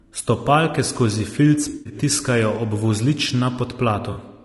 Stopalke skozi filc pritiskajo ob vozlič na podplatu.